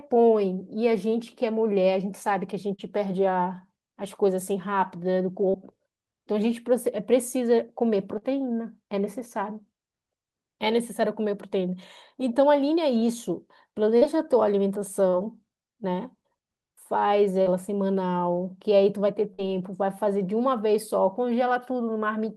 repõe. E a gente que é mulher, a gente sabe que a gente perde a, as coisas assim rápida do corpo. Então a gente proce- eh, precisa comer proteína. É necessário. É necessário comer proteína. Então alinha isso. Planeja a tua alimentação, né? Faz ela semanal, que aí tu vai ter tempo, vai fazer de uma vez só, congela tudo numa